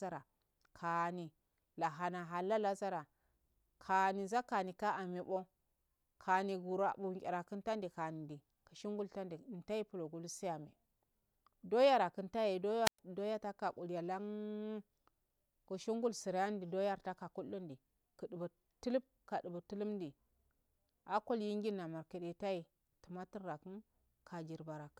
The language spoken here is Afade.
kani luhana halal lajara kani nzakanika hanebo kani ngurabu nihara kuntani bandi kushun gultandi ntai plo gul seame doye da kumtaye doya-doya taka guliya lan goshingul surain di doyar taka akul injil la markade taye tumatarba kun kuu kajirbaraye